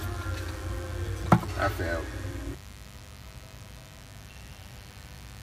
I failed.